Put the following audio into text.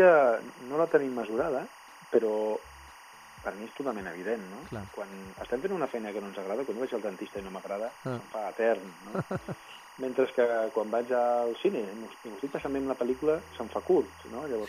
no la tenim mesurada, però per mi és totalment evident, no? Clar. Quan estem fent una feina que no ens agrada, quan jo vaig al dentista i no m'agrada, ah. em fa etern, no? Mentre que quan vaig al cine i m'ho estic passant bé amb la pel·lícula, se'm fa curt, no? Llavors,